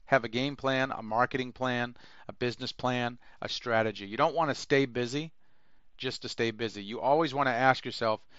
have a game plan, a marketing plan, a business plan, a strategy. You don't want to stay busy just to stay busy. You always want to ask yourself,